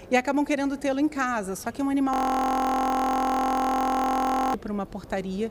e acabam querendo tê-lo em casa, só que é um animal por uma portaria,